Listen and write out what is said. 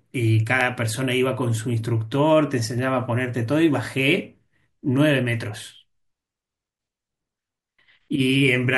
y cada persona iba con su instructor, te enseñaba a ponerte todo y bajé nueve metros. Y en